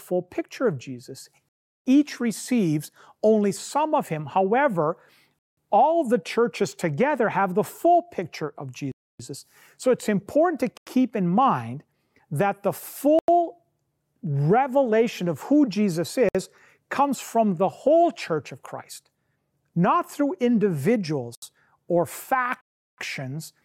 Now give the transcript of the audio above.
full picture of Jesus. Each receives only some of him. However, all the churches together have the full picture of Jesus. So it's important to keep in mind that the full revelation of who Jesus is comes from the whole church of Christ, not through individuals or factions